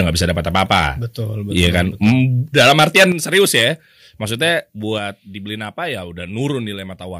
nggak bisa dapat apa-apa. Betul, betul. Iya kan. Betul. Mm, dalam artian serius ya, maksudnya buat dibeliin apa ya udah nurun nilai mata